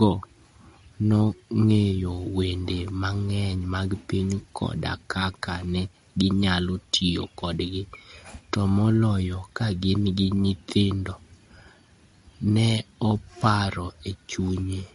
go nong'eyo wende mang'eny mag piny koda kaka ne ginyalo tiyo kodgi, to moloyo ka gin gi nyithindo? Ne oparo e chunye.